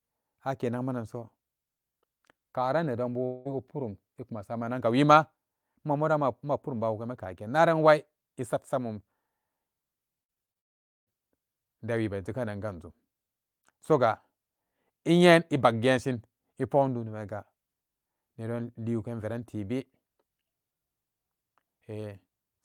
ake nakmananso karan nedon bu ewuk purum ekumasamananga iima ma modon ma purum ba wukad e kagen naran wai esatsamumben dewii ee jeganan ganjum sooga inye e bakgenshin e pugum duniya bega nedon lii wugan veran tebe ehh